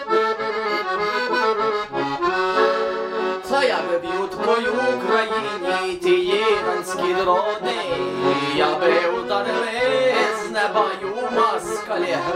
я би б'ють мою Україні, тії ранські народи, я би ударили з неба ю москалі